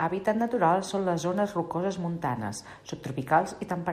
hàbitat natural són les zones rocoses montanes subtropicals i